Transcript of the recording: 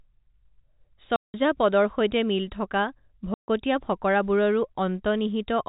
চৰ্যাপদৰ সৈতে মিল থকা ভকতীয়া ফকৰাবোৰৰো অন্তনিহিত